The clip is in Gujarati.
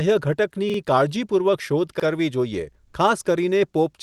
બાહ્ય ઘટકની કાળજીપૂર્વક શોધ કરવી જોઈએ, ખાસ કરીને